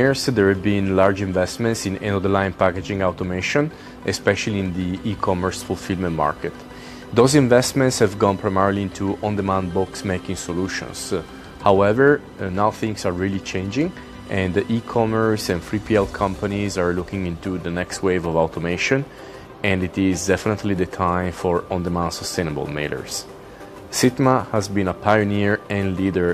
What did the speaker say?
years, there have been large investments in end-of-the-line packaging automation, especially in the e-commerce fulfillment market. Those investments have gone primarily into on-demand box making solutions. However, uh, now things are really changing and the e-commerce and 3PL companies are looking into the next wave of automation and it is definitely the time for on-demand sustainable mailers. Sitma has been a pioneer and leader